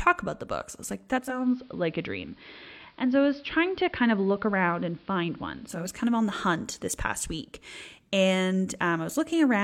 talk about the books. So I was like, that sounds like a dream. And so I was trying to kind of look around and find one. So I was kind of on the hunt this past week, and um, I was looking